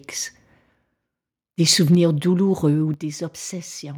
fixes, des souvenirs douloureux ou des obsessions.